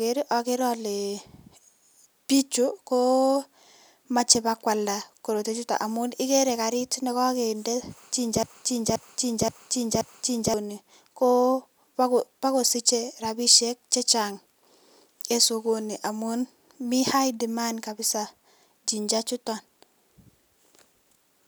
ii okere ole bichu komoche bakwalda korotwechuton amun ikere karit nekokinde chinjachuton sokoni kobokosiche rabishek chechang en sokoni amun mi high demand kabisa chinjachuton.